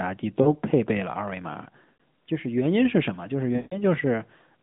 闸机都配备了二维码。就是原因是什么？就是原就是，